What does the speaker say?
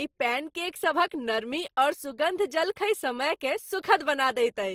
pan cake सभक नरमी ओ सुगन्ध जलखै समयकेँ सुखद बना दैत